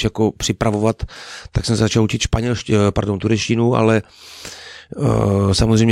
jako připravovat, tak jsem začal učit španělštinu, pardon, turečtinu, ale samozřejmě